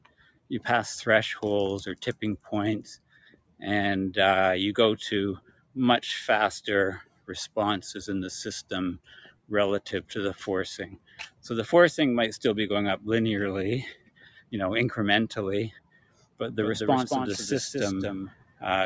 you pass thresholds or tipping points, and uh, you go to much faster responses in the system relative to the forcing. So the forcing might still be going up linearly, you know, incrementally, but the response of the system uh,